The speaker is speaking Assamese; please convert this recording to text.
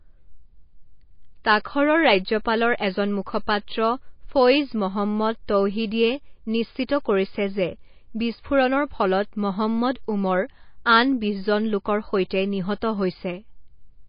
তাখৰৰ ৰাজ্যপালৰ এজন মুখপাত্ৰ ফৈজ মহম্মদ তৌহিদীয়ে নিশ্চিত কৰিছে যে বিস্ফোৰণৰ ফলত মহম্মদ ওমৰ আন বিশজনলোকৰ সৈতে নিহত হৈছে।